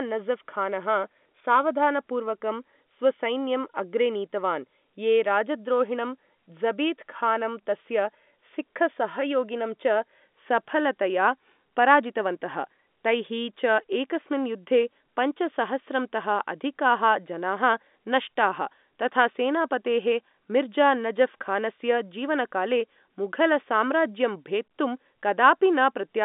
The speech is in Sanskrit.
नजफ् खानः सावधानपूर्वकं स्वसैन्यम् अग्रे नीतवान्, ये राजद्रोहिणं ज़बीत खानं तस्य सिक्खसहयोगिनं च सफलतया पराजितवन्तः, तैः च एकस्मिन् युद्धे पञ्चसहस्रं तः अधिकाः जनाः नष्टाः तथा सेनापतेः मिर्ज़ा नजफ् खानस्य जीवनकाले मुघलसाम्राज्यं भेत्तुं कदापि न